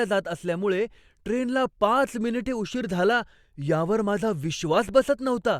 जात असल्यामुळे ट्रेनला पाच मिनिटे उशीर झाला यावर माझा विश्वास बसत नव्हता.